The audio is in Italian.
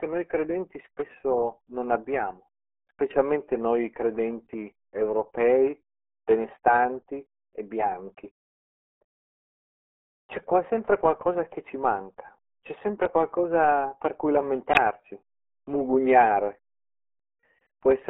noi credenti spesso non abbiamo, specialmente noi credenti europei, benestanti e bianchi. C'è qua sempre qualcosa che ci manca, c'è sempre qualcosa per cui lamentarci, mugugnare, può essere